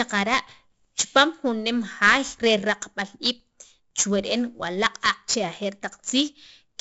xaqara' chipaam jun nem jaay re raqaw iib' chuwa re'en wa laaq' aqache' ajeer taq tziij